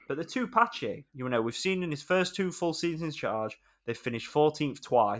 But they're too patchy. You know, we've seen in his first two full seasons in charge, they finished 14th twice,